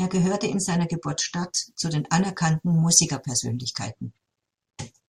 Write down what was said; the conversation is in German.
Er gehörte in seiner Geburtsstadt zu den anerkannten Musikerpersönlichkeiten.